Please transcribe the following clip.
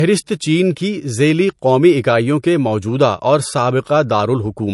فہرست چین کی ذیلی قومی اکائیوں کے موجوده اور سابقہ دار الحکومت